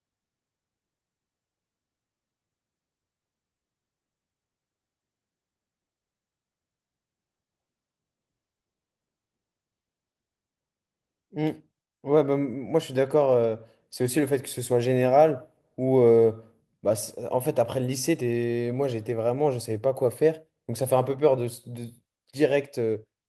Mm. Ouais, bah, m- moi je suis d'accord. euh, c'est aussi le fait que ce soit général ou euh, bah, c- en fait après le lycée, t'es- moi j'étais vraiment, je savais pas quoi faire. Donc ça fait un peu peur de, s- de direct euh,